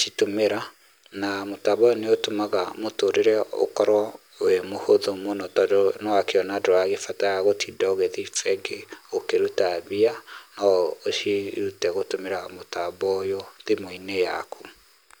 agagĩcitũmĩra na mũtambo ũyũ nĩ ũtũmaga mũtũrĩre ũkorwo wĩ mũhũthũ mũno tondũ nĩ wakiona ndũrabatara gũtinda ũgĩthi bengi ũkĩruta mbia no ũcirute gũtũmira mũtambo ũyũ thimũ-inĩ yaku.